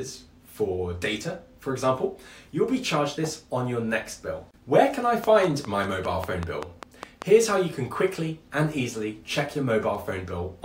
for data, for example, you'll be charged this on your next bill. Where can I find my mobile phone bill? Here's how you can quickly and easily check your mobile phone bill